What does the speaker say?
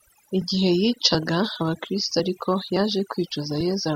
igihe yicaga abakristu ariko yaje kwicuza yezu